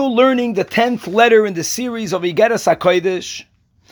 learning the tenth letter in the series of Igeres HaKodesh.